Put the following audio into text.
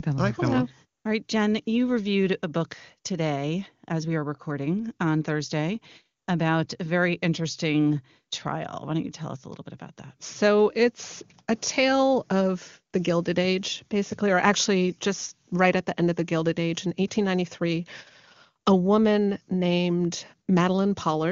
Pamela. Hi, Pamela. Hello. All right, Jen, you reviewed a book today as we are recording on Thursday about a very interesting trial. Why don't you tell us a little bit about that? So it's a tale of the Gilded Age, basically, or actually just right at the end of the Gilded Age in 1893. A woman named Madeline Pollard